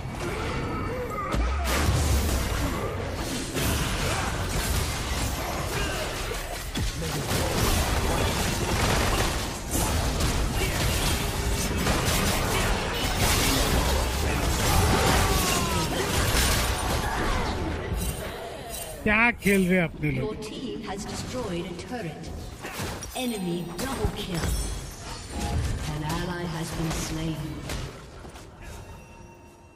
क्या खेल रहे अपने लोग Your team has destroyed a turret. Enemy double kill. An ally has been slain.